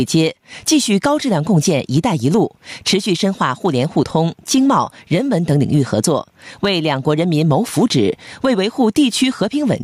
接，继续高质量共建“一带一路”，持续深化互联互通、经贸、人文等领域合作，为两国人民谋福祉，为维护地区和平稳